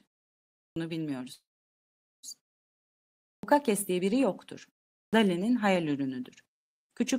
Bunu bilmiyoruz. Bukakes diye biri yoktur. Dali'nin hayal ürünüdür. Küçük